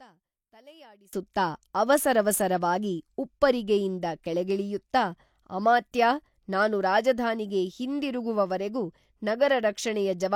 ತಲೆಯಾಡಿಸುತ್ತಾ ಅವಸರವಸರವಾಗಿ ಉಪ್ಪರಿಗೆಯಿಂದ ಕೆಳಗಿಳಿಯುತ್ತಾ ಅಮಾತ್ಯಾ ನಾನು ರಾಜಧಾನಿಗೆ ಹಿಂದಿರುಗುವವರೆಗೂ ನಗರರಕ್ಷಣೆಯ